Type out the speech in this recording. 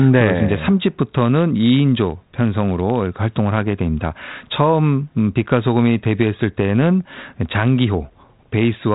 네. 그래서 이제 3집부터는 2인조 편성으로 이렇게 활동을 하게 됩니다. 처음 음, 빛과 소금이 데뷔했을 때는 장기호 베이스와